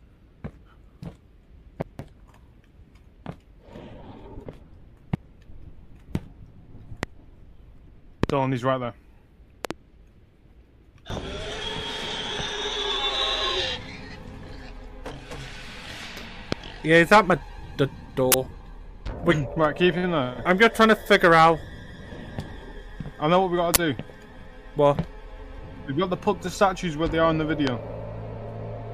Dylan, he's right there. Yeah, it's at my the door. Wait, right, keep him there. I'm just trying to figure out I know what we gotta do. What? We've got to put the statues where they are in the video.